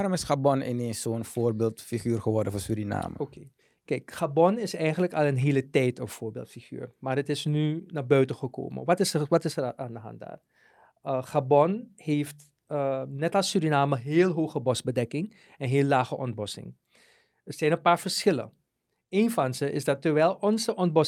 is Gabon ineens zo'n voorbeeldfiguur geworden voor Suriname? Oké. Kijk, Gabon is eigenlijk al een hele tijd een voorbeeldfiguur, maar het is nu naar buiten gekomen. Wat is er, wat is er aan de hand daar? Eh, Gabon heeft, eh, net als Suriname, heel hoge bosbedekking en heel lage ontbossing. Er zijn een paar verschillen. Een van ze is dat terwijl onze ontbossing